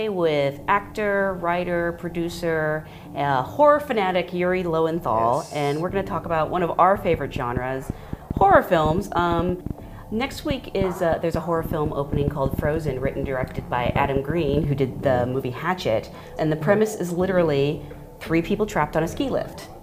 with actor, writer, producer, uh, horror fanatic Yuri Lowenthal, yes. and we're going to talk about one of our favorite genres, horror films. Um, Next week is uh, there's a horror film opening called Frozen, written directed by Adam Green, who did the movie Hatchet, and the premise is literally three people trapped on a ski lift.